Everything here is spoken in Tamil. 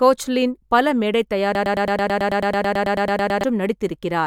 கோச்லின் பல மேடை தயாரிப்புகளில் மற்றும் நடித்திருக்கிறார்.